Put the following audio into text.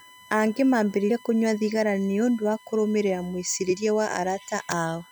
Angĩ nao maambĩrĩirie kũnyua thigara nĩ ũndũ wa kũrũmĩrĩra mwĩcirĩrie wa arata ao.